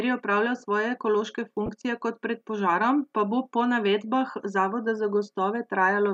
opravljal svoje ekološke funkcije kot pred požarom, pa bo po navedbah zavoda za gozdove trajalo